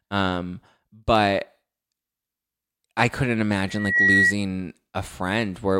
Um, but, I couldn't imagine like losing a friend where